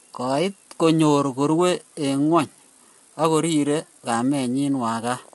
koit konyor korue engingweny, akorire kamenyi wakat